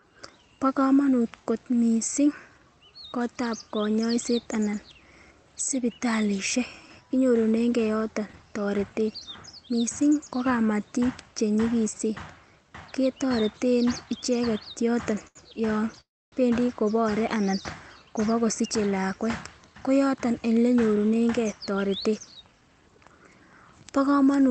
Bo kamanut sipitalisiek amun kinyorunen toretet missing ko kamatik chenyikisen ketoretn icheket yotok yon bendi kosiche lakwet. Bo kamanut